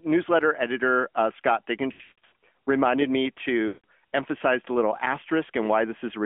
newsletter editor uh, Scott Dickensheets reminded me to emphasized a little asterisk and why this is a